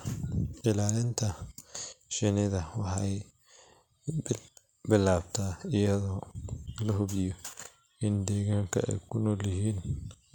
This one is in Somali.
Ilaalinta shinida waxay bilaabataa iyadoo la hubiyo in deegaanka ay ku noolyihiin